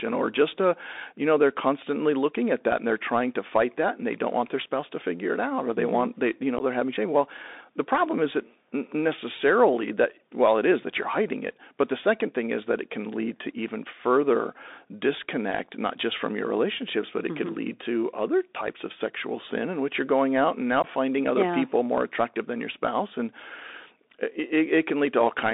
or just a, you know, they're constantly looking at that and they're trying to fight that and they don't want their spouse to figure it out or they mm-hmm. want, they, you know, they're having shame. Well, the problem isn't necessarily that, well, it is that you're hiding it. But the second thing is that it can lead to even further disconnect, not just from your relationships, but it mm-hmm. could lead to other types of sexual sin in which you're going out and now finding other yeah. people more attractive than your spouse. And, it, it, can lead to all kinds